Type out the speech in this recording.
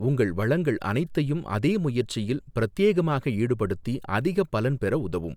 உங்கள் வளங்கள் அனைத்தையும் அதே முயற்சியில் பிரத்யேகமாக ஈடுபடுத்தி அதிகப் பலன் பெற உதவும்.